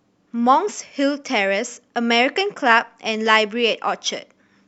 Monk's Hill Terrace American Club and Library at Orchard